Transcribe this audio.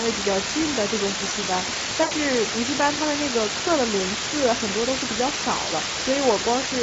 位比较近的这种补习班。但是补习班它的那个课的轮次很多都是比较少的，所以我光是